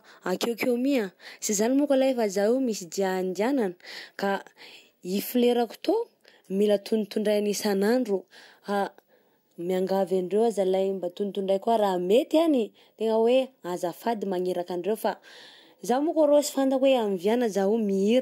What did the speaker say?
akeokeo mi a? _x000D_ Sy zany mo koa lay fa zah io misy dia andihanana ka i flerako tô mila tondratondrahana isanandro miangavy andreo a zalahy mba tondratondray kô ra mety agny, tena oe azafady magniraka andreo za monko arô sy fantatro eo amin'ny óviana za io miherina,